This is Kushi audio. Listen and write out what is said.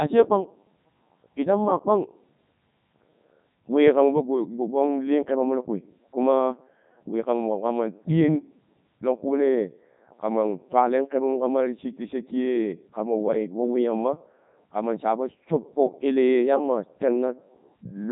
ashe kpang idan maa kpang wee kama po goy ko kon li kebe ti kwi kuma we kaman diin longkunee kaman twalan kebe mu ka ti shakki shakki ye kama wayin wawi yamma kaman shaago shoppo ele ye yamma tenna